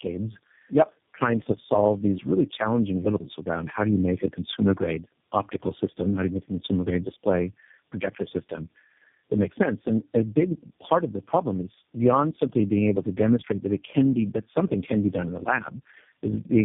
decades. Yep. Trying to solve these really challenging riddles around how do you make a consumer grade optical system? How do you make a consumer grade display projector system that makes sense? And a big part of the problem is beyond simply being able to demonstrate that it can be, that something can be done in the lab, is being